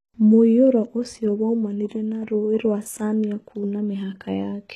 Mũiyũrwo ũcio waumanire na rũĩ rwa cania kuna mĩhaka yake.